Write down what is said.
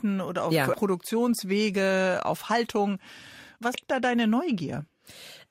oder auf ja. Produktionswege, auf Haltung. Was weckt da deine Neugier?